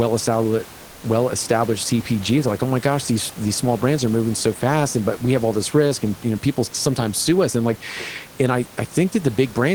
well established well established CPGs are like, oh my gosh, these these small brands are moving so fast, and but we have all this risk, and you know people sometimes sue us, and like, and I I think that the big brands